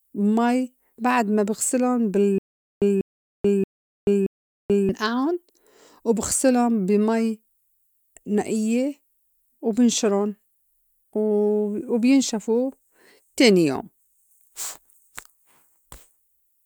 بمي بعد ما بغسلن بِنئعُن وبغسلن بي مي نئيّة وبنشرُن و- وبيتشفو تاني يوم.